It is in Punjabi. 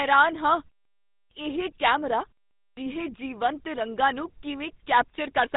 ਹੈਰਾਨ ਹਾਂ ਇਹ ਕੈਮਰਾ ਅਜਿਹੇ ਜੀਵੰਤ ਰੰਗਾਂ ਨੂੰ ਕਿਵੇਂ ਕੈਪਚਰ ਕਰ